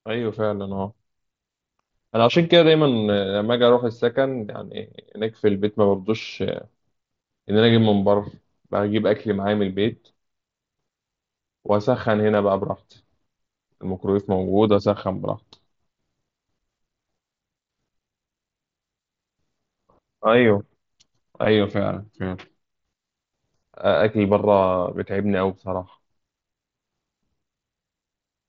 ايوه فعلا اه انا عشان كده دايما لما اجي اروح السكن يعني هناك في البيت ما برضوش ان انا اجيب من بره بجيب اكل معايا من البيت واسخن هنا بقى براحتي الميكرويف موجود اسخن براحتي ايوه ايوه فعلا فعلا اكل بره بتعبني قوي بصراحه